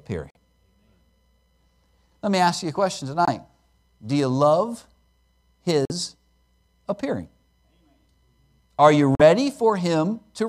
appearing. Let me ask you a question tonight. Do you love his appearing. Are you ready for him to